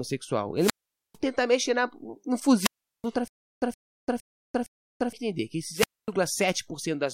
homossexual. tentar mexer na... no fuzil do que entender, que esse 0,7% das